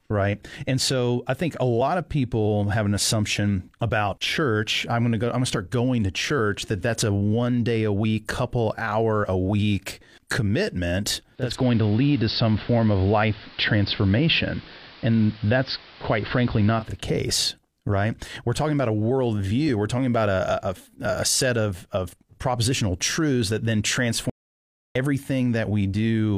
right? And so I think a lot of people have an assumption about church. I'm going to go. I'm going to start going to church. That that's a one day a week, couple hour a week commitment that's going to lead to some form of life transformation. And that's quite frankly not the case, right? We're talking about a worldview, we're talking about a, a, a set of, of propositional truths that then transform everything that we do